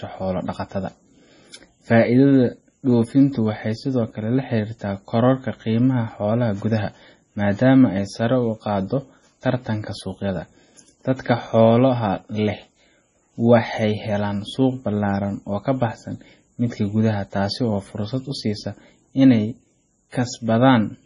xoolo dhaqatada. Faa'iidada dhoofintu waxay sidoo kale la xiriirtaa kororka qiimaha xoolaha gudaha, maadaama ay sare u qaaddo tartanka suuqyada. Dadka xoolaha leh waxay helaan suuq ballaaran oo ka baxsan midka gudaha, taasoo fursad u siisa inay kasbadaan